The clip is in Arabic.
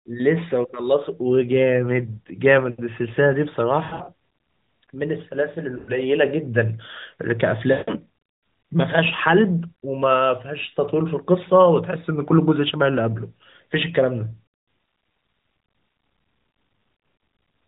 لسه مخلصه وجامد جامد السلسله دي بصراحه من السلاسل القليله جدا اللي كافلام ما فيهاش حلب وما فيهاش تطويل في القصه وتحس ان كل جزء شبه اللي قبله مفيش الكلام ده